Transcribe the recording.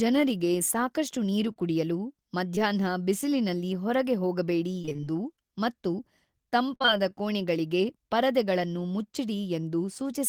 ಜನರಿಗೆ ಸಾಕಷ್ಟು ನೀರು ಕುಡಿಯಲು, ಮಧ್ಯಾಹ್ನ ಬಿಸಿಲಿನಲ್ಲಿ ಹೊರಗೆ ಹೋಗಬೇಡಿ ಎಂದೂ ಮತ್ತು ತಂಪಾದ ಕೋಣೆಗಳಿಗೆ ಪರದೆಗಳನ್ನು ಮುಚ್ಚಿಡಿ ಎಂದು